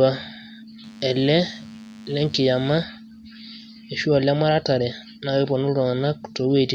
ele, lenkiyama ashu aa lemuratare, naa kepuonu iltung'anak too wuejitin